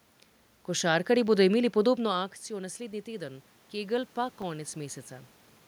Košarkarji bodo imeli podobno akcijo naslednji teden, Kegl pa konec meseca.